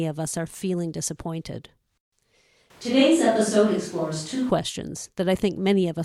of us are feeling disappointed. Today's episode explores two questions that I think many of us